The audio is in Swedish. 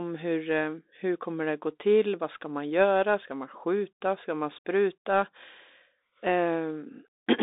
hur, eh, hur kommer det gå till, vad ska man göra, ska man skjuta, ska man spruta? Eh,